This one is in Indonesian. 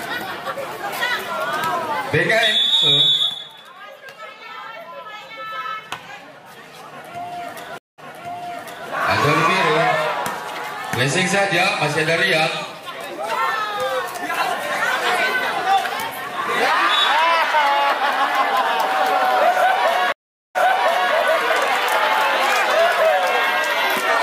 so. Ada Miro. Blessing saja, masih ada Riyad.